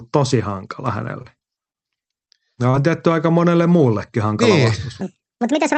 tosi hankala hänelle. Ja on tietty aika monelle muullekin hankala niin. vastus. Mutta miten Roman Dolitse?